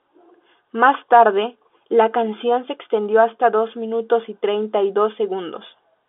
Más tarde, la canción se extendió hasta dos minutos y treinta y dos segundos.